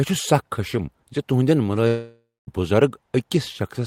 چھ سخ خشم زِ تہنٛدین ملازمن بزرگ أکس شخصس